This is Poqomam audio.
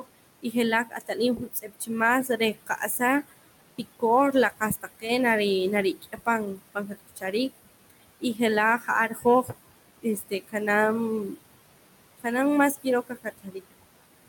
y je'laa' qat'aliim cha mas reh qa'sa rikoor la qa'sa taqee' nari nariik'a pan pan qak'achariik y je'laa' ja'ar hoj este kanam kanam mas kiroo kak'achariik